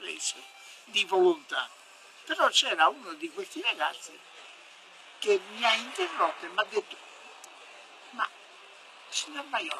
adesso di volontà però c'era uno di questi ragazzi che mi ha interrotto e mi ha detto ma signor